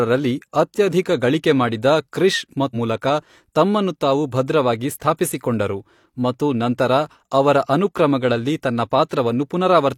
ಆರರಲ್ಲಿ ಅತ್ಯಧಿಕ ಗಳಿಕೆ ಮಾಡಿದ ಕೃಿಷ್ ಮತ್ತು ಮೂಲಕ ತಮ್ಮನ್ನು ತಾವು ಭದ್ರವಾಗಿ ಸ್ಥಾಪಿಸಿಕೊಂಡರು, ಮತ್ತು ನಂತರ ಅವರ ಅನುಕ್ರಮಗಳಲ್ಲಿ ತನ್ನ ಪಾತ್ರವನ್ನು ಪುನರಾವರ್ತಿಸಿದರು.